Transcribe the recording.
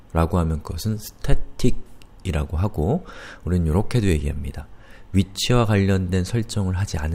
라고 하면 그것은 스태틱이라고 하고 우리는 이렇게도 얘기합니다. 위치와 관련된 설정을 하지 않은